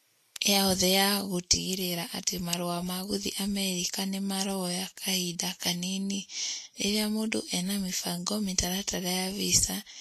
yothe ya gũtigĩrĩra atĩ marũa ma gũthiĩ America nĩmaroya kahinda kanini, rĩrĩa mũndũ ena mĩbango mĩtaratara ya VISA